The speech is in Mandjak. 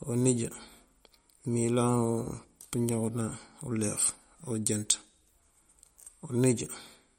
unij mëyëlan pëñawëna ulef ojënţ. Unij